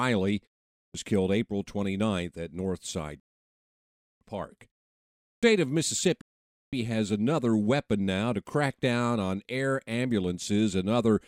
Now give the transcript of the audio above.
Riley he was killed April 29th at Northside Park. The state of Mississippi has another weapon now to crack down on air ambulances and other